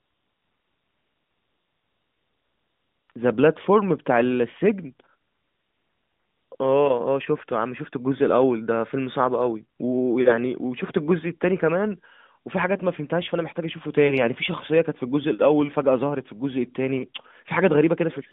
ذا بلاتفورم بتاع السجن اه اه شفته يا عم شفت الجزء الاول ده فيلم صعب قوي ويعني وشفت الجزء التاني كمان وفي حاجات ما فهمتهاش فانا محتاج اشوفه تاني يعني في شخصية كانت في الجزء الاول فجأة ظهرت في الجزء التاني في حاجات غريبة كده في الفيلم